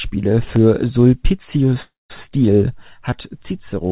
Beispiele für Sulpicius’ Stil hat Cicero